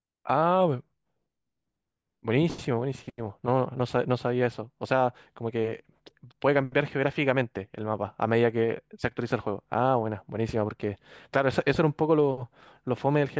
Ah, bu- buenísimo, buenísimo. No, no, sa- no sabía eso. O sea, como que puede cambiar geográficamente el mapa a medida que se actualiza el juego. Ah, buena, buenísima, porque, claro, eso, eso era un poco lo, lo fome del